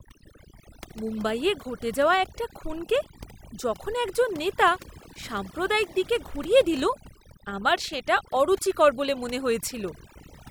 মুম্বাইয়ে ঘটে যাওয়া একটা খুনকে যখন একজন নেতা সাম্প্রদায়িক দিকে ঘুরিয়ে দিল, আমার সেটা অরুচিকর বলে মনে হয়েছিল!